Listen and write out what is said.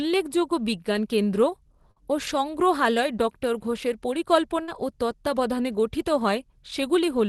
উল্লেখযোগ্য বিজ্ঞান কেন্দ্র ও সংগ্রহালয় ডক্টর ঘোষের পরিকল্পনা ও তত্ত্বাবধানে গঠিত হয় সেগুলি হল